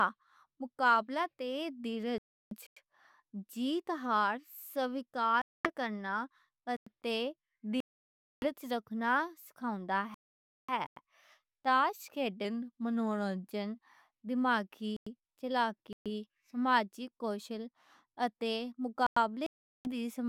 مقابلہ تے دیَرَج۔ جیت ہار سویکار کرنا اتے دیَرَج رکھنا سکھاؤندا ہے۔ ٹاش کھیلڻ، منورنجن، دماغی چالاکی، سماجک کوشل اتے مقابلے دی